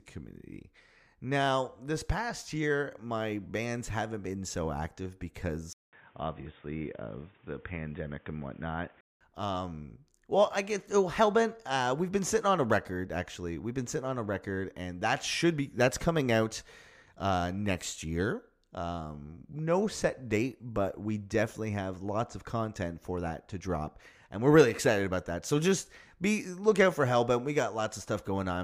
community. Now, this past year, my bands haven't been so active because obviously of the pandemic and whatnot. Um, well, I get oh, Hellbent. Uh, we've been sitting on a record, actually. We've been sitting on a record, and that should be that's coming out uh, next year. Um, no set date, but we definitely have lots of content for that to drop, and we're really excited about that. So just be look out for Hellbent. We got lots of stuff going on.